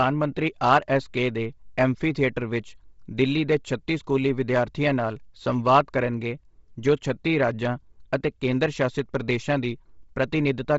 ਮੰਤਰੀ R S K ਦੇ amphitheatre ਵਿੱਚ ਦਿੱਲੀ ਦੇ ਛੱਤੀ ਸਕੂਲੀ ਵਿਦਿਆਰਥੀਆਂ ਨਾਲ ਸੰਵਾਦ ਕਰਨਗੇ, ਜੋ ਛੱਤੀ ਰਾਜਾਂ ਅਤੇ ਕੇਂਦਰ ਸ਼ਾਸਿਤ ਪ੍ਰਦੇਸ਼ਾਂ ਦੀ ਪ੍ਰਤੀਨਿਧਤਾ